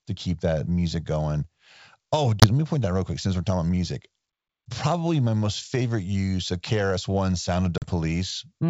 to keep that music going. Oh, dude, let me point that real quick since we're talking about music. Probably my most favorite use of KRS One "Sound of the Police"